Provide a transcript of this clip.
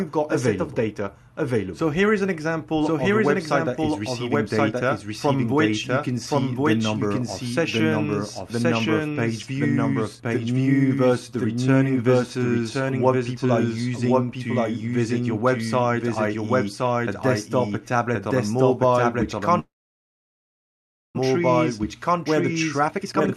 you've got a set of data available. So here is an example of a website that is receiving data from which you can see the number of sessions, the number of page views, the new versus the returning visitors, what people are using to visit your website, i.e. a desktop, a tablet or a mobile, which countries, where the traffic is coming